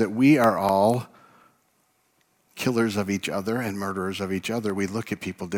that we are all killers of each other and murderers of each other, we look at people